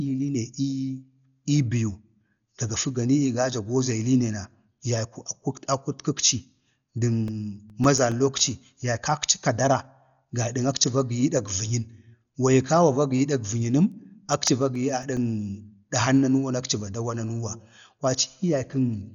ii liine ii biu ga gafa gani jan awaza ii liine na yayku aku akutkəkci dən mazallokci, yaykakci kadara, gadan akci va gəya ədək vənyən, wa yi kawa va giyi ədək vənyənəm, akci va giya adan dəhan nanuuwa na akci va dawa nanuuwa, kwaci yaykən